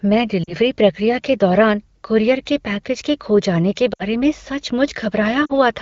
मैं डिलीवरी प्रक्रिया के दौरान कूरियर के पैकेज के खो जाने के बारे में सचमुच घबराया हुआ